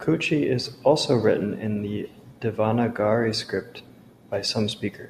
Kutchi is also written in the Devanagari script by some speakers.